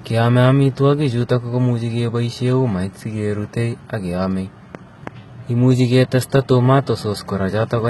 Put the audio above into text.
Keame amitwogichutok kepaishe umait si kerute ak keame . Imuchi ketesta tomato sauce kora chotok ko